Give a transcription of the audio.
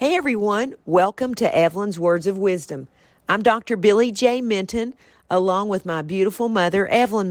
Hey everyone, welcome to Evelyn's Words of Wisdom. I'm Dr. Billy J. Minton, along with my beautiful mother, Evelyn